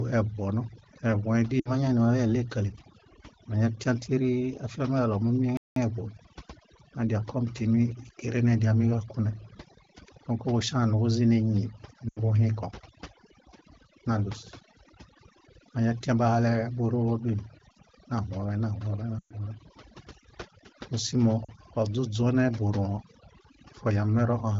eḃuono. Eḃuẽ díi mañaini óleelekaleṗ, mañatian tíri afiamiġaɭo mumieŋeḃuono, nadiakom timi ékeren nediamiġakune ímo kuġuŝanuġuzĩ néñie nuġuhĩko, nadus. Mañatiãbuhale burũ bíḃi, nahuõḃẽ, nahuõḃẽ, nahuõḃẽ. Músimo oźuźuone buruõ, foyamero